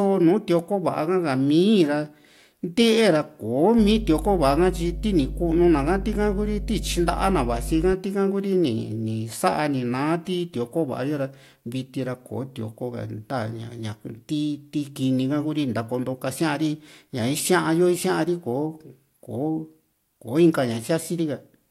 nu tioko va´a ha´ka mii´ra ntee ra kò´o kò´o mi tioko va´a ha tyi tini kunu na ha tika ku´ri ti tyinta´na vasi ha tika Kuri ni ni sa ni naa ti tioko va´a yo ra viti ra kò´o tioko ha nta´aña ti ti kini ha Kuri ntakonto kasia´ri ñaa isía´yo isia´ri kò´o kò´o inka ña siasi ri ka